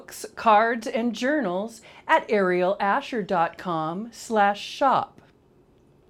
cards, and journals at arielasher.com slash shop.